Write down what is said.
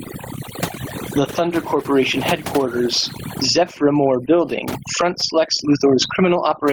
The Thunder Corporation headquarters "Zephrymore Building" fronts Lex Luthor's criminal